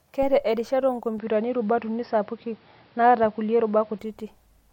Keeta erishata okompyutani irubat uni sapukin, naata kulie rubat kutitik.